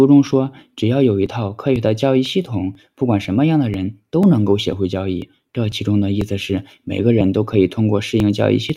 中说，只要有一套科学的交易系统，不管什么样的人都能够学会交易。这其中的意思是，每个人都可以通过适应交易系